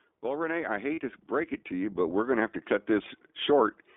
Well, Renee, I hate to break it to you, but we're going to have to cut this short